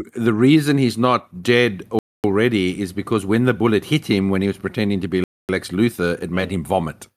the reason he's not dead already is because when the bullet hit him when he was pretending to be Lex Luthor, it made him vomit.